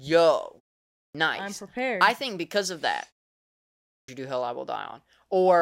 Yo. Nice. I'm prepared. I think because of that, we should do Hill I Will Die On. Or